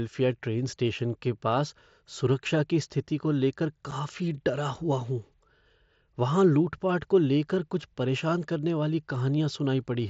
train station के पास सुरक्षा की स्थिति को ले कर काफ़ी डरा हुआ हूँ, वहाँ लूट पाट को ले कर कुछ परेशान करने वाली कहानियाँ सुनाई पड़ी